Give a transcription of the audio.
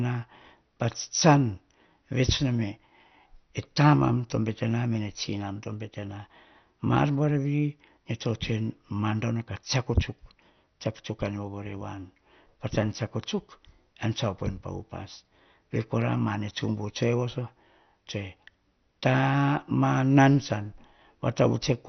na patsitsan vets nome, e tamam to bete na mene tsinam to bete na. Maar buar veri nene tsotsoe nu. Madono ka tsiako tsuk ar nene vovore voanu. Pa tsan tsiako tsuk, en tsa o poem pa upas. Vei kora, ma ar ne tsubu tsoe voso. Tsoe, ta-ma nom tsan. Vatavut o